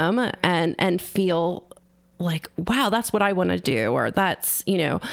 and and feel like, wow, that's what I want to do. Or that's, you know,